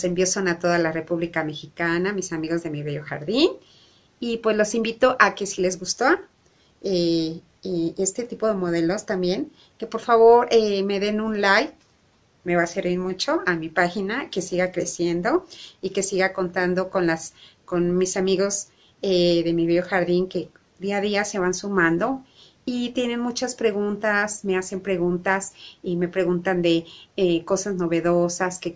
envío son a toda la República Mexicana, mis amigos de mi bello jardín. Y pues los invito a que si les gustó, este tipo de modelos también, que por favor eh, me den un like, me va a servir mucho a mi página, que siga creciendo y que siga contando con, las, con mis amigos eh, de mi bello jardín que día a día se van sumando y tienen muchas preguntas, me hacen preguntas y me preguntan de eh, cosas novedosas que